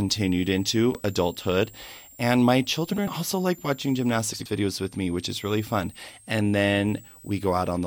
continued into adulthood, and my children also like watching gymnastics videos with me, which is really fun. And then we go out on the